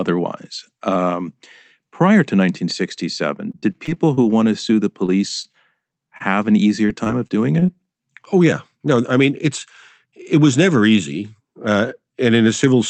otherwise. Um, prior to 1967, did people who want to sue the police have an easier time of doing it? Oh yeah, no. I mean, it's it was never easy, uh, and in a civil